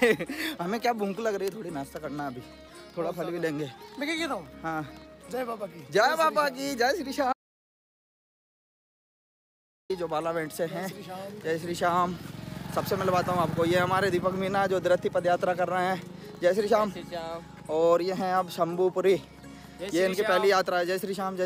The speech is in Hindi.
है हमें क्या भूख लग रही है थोड़ी नाश्ता करना अभी थोड़ा फल भी लेंगे मैं हाँ जय बाबा की जय बाबा की जय श्री श्याम जो बालावेंट से हैं जय श्री श्याम सबसे मिलवाता हूँ आपको ये हमारे दीपक मीना जो धरती पद यात्रा कर रहे हैं जय श्री श्याम और ये हैं अब शंभूपुरी ये इनकी पहली यात्रा है जय श्री श्याम जय